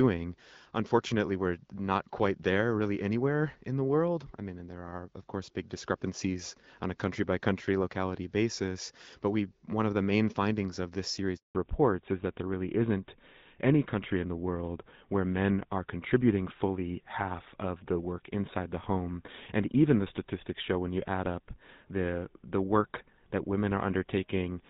doing. Unfortunately, we're not quite there really anywhere in the world. I mean, and there are of course big discrepancies on a country by country locality basis but we one of the main findings of this series reports is that there really isn't any country in the world where men are contributing fully half of the work inside the home. And even the statistics show when you add up the the work that women are undertaking